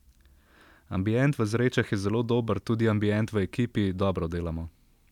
Ambient v Zrečah je zelo dober, tudi ambient v ekipi, dobro delamo.